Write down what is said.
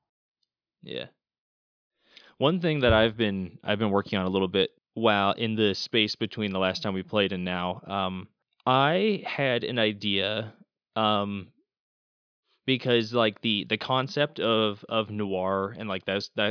yeah. One thing that I've been I've been working on a little bit while in the space between the last time we played and now, um, I had an idea, um, because like the the concept of of noir and like those that,